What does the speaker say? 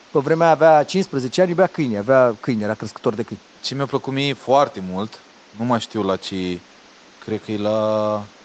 pe vremea avea 15 ani, iubea câini, avea câini, era crescător de câini. Ce mi-a plăcut mie foarte mult, nu mai știu la ce, cred că e la...